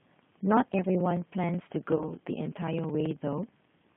not everyone plans to go the entire way though